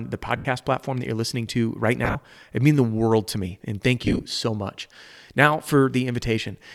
the podcast platform that you're listening to right now? It'd mean the world to me. And thank you so much. Now, for the invitation.